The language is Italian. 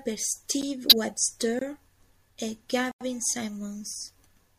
per Steve Webster e Gavin Simmons.